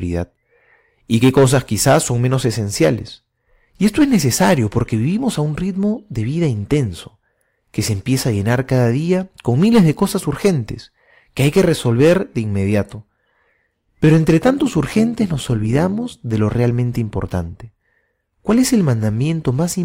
prioridad y qué cosas quizás son menos esenciales. Y esto es necesario porque vivimos a un ritmo de vida intenso, que se empieza a llenar cada día con miles de cosas urgentes que hay que resolver de inmediato. Pero entre tantos urgentes nos olvidamos de lo realmente importante. ¿Cuál es el mandamiento más